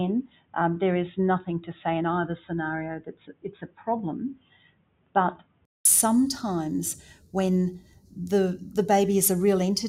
um, there is nothing to say in either scenario that it's a problem. But sometimes when the, the baby is a real